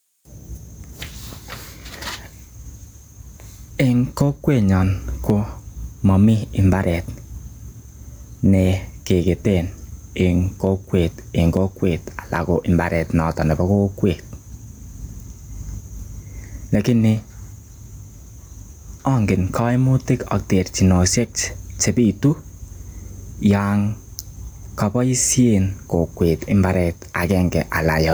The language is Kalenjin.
En kokwenyon ko momi mbarte ne kegeten en kokwet ala ko imbaret notonnebo kokwet lakini ongeno koimutik ak terchinosiek chebitu yan koboisien kokwet mbarte agenge anan